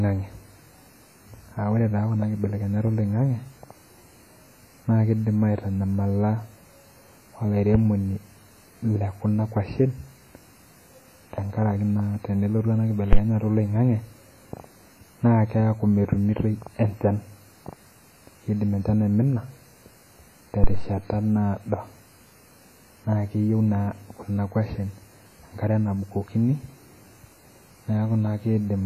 Ah ore taa kuna kibelekenyat oloing'ang'e, na kidim aitanyamala olairemoni lekuna kwashen, tenkaraki naa tenelotu ena kibelekenyata oloing'ang'e, naa keeku metumitoi enchan. Kidim enchan aimina, terishata naado. Na keyieu naa kuna kwashen enkare nabukokini, neeku naa kidim